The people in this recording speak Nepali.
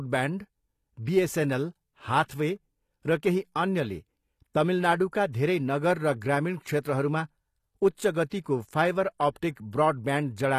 ब्रोडब्यान्ड, बिएसएनएल, हाथवे र केही अन्यले तमिलनाडुका धेरै नगर र ग्रामीण क्षेत्रहरूमा उच्च गतिको फाइबर अप्टिक ब्रोडब्यान्ड जडान